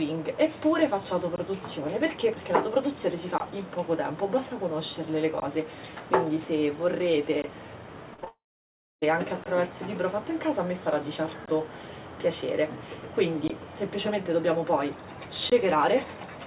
swing, eppure faccio autoproduzione. Perché? Perché l'autoproduzione si fa in poco tempo, basta conoscerle le cose. Quindi se vorrete anche attraverso il libro fatto in casa a me farà di certo piacere. Quindi semplicemente dobbiamo poi shakerare